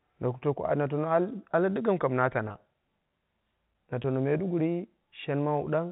Ali diggim kam na tana, na tano maiduguri, shenno ɗang,